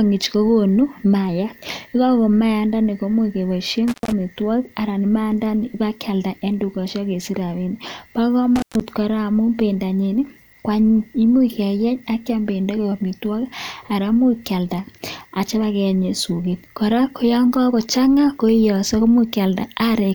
tiong'ichu kogonu maayat. Ye kakogon maayandani komuch keboishen amitwogik anan maayandani kebakealda en tugoshek ak kesich rabinik. Bo komonut kora amun bendonyin ko anyin, imuch keyeny ak kyam bendo koik amitwogik anan imuch kealda ak kityo kebakeyeny en soket. Kora koyon kagochang;a koiyoso koimuch kyalda